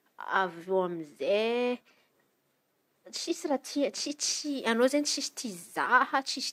Avy eo amizay tsisy raha tia anaô izen̈y tsisy tia raha tsisy